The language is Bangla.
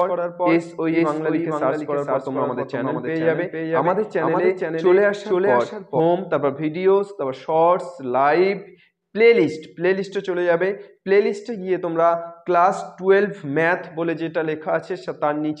করার পর এস ওই বাংলা লিখে সার্চ করার পর তোমরা আমাদের চ্যানেল পেয়ে যাবে আমাদের চ্যানেলে চলে আসার পর হোম তারপর ভিডিওস তারপর শর্টস লাইভ প্লেলিস্ট প্লেলিস্টে চলে যাবে প্লেলিস্টে গিয়ে তোমরা ক্লাস টুয়েলভ ম্যাথ বলে যেটা লেখা আছে তার নিচের